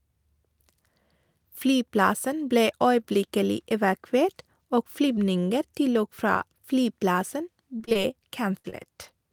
Flyplassen ble øyeblikkelig evakuert, og flyvninger til og fra flyplassen ble kansellert.